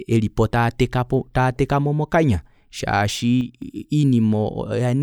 e elipo taatekapo taatekamo mokanya shaashi oinima